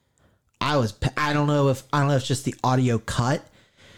I was, I don't know if, I don't know if it's just the audio cut